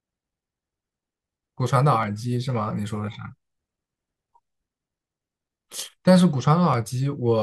骨传导耳机是吗？你说的是？但是骨传导耳机我